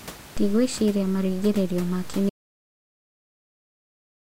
" Ndigũĩciria marigĩrĩrio make nĩ